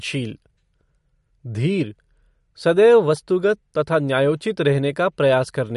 सहनशील धीर सदैव वस्तुगत तथा न्यायोचित रहने का प्रयास करने